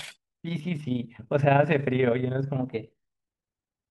sí, sí, sí. O sea, hace frío y uno es como que,